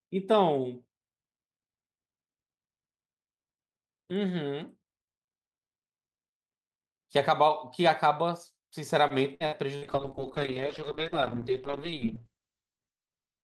Então, uhum. Que acaba, que acaba, sinceramente, né, prejudicando um pouco aí a jogabilidade. Não tem pra onde ir.